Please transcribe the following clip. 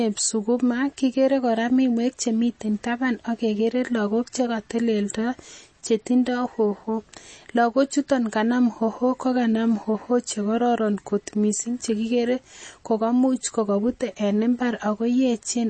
sukuma kigere kora mi miwek chemiten taban ak kegere lagok che kotelelyo chetindo hoho. Lagochuton kanam hoho kokanam hoho che kororon mising chekigere ko kamuch kogobute en mbar ago yeechen